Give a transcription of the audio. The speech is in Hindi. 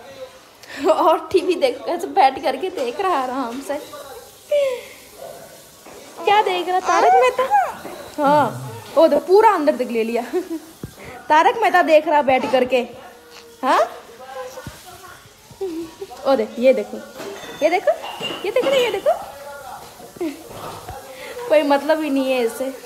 है और टीवी देख ऐसे बैठ करके देख रहा है आराम से क्या देख रहा तारक मेहता हाँ ओ तो पूरा अंदर तक ले लिया तारक मेहता देख रहा बैठ करके हाँ ओ देख ये देखो ये देखो ये देखो ये देखो कोई मतलब ही नहीं है इसे